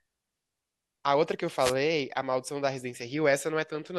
A outra que eu falei, A Maldição da Residência Hill, essa não é tanto,